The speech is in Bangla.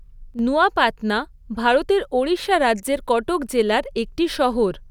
নুয়াপাতনা ভারতের ওড়িশা রাজ্যের কটক জেলার একটি শহর।